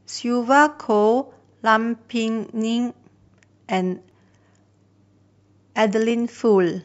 Sylvia Kho Lam Pin Nin and Adeline Foo